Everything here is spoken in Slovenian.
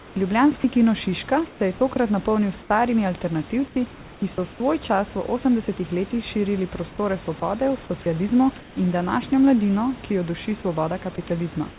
Ljubljanski Kino Šiška se je tokrat napolnil s starimi alternativci, ki so svojčas v osemdesetih letih širili prostore svobode v socializmu, in današnjo mladino, ki jo duši svoboda kapitalizma.